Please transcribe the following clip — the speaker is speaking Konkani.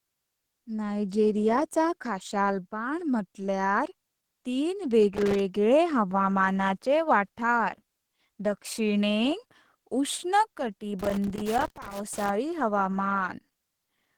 नायजेरिया चा खशालपान म्हुटल्या थीन वेगवेगळे हवामांचे वातवर. दक्षिणेक उष्ण कटिबंधीय पावसाळी हवामान,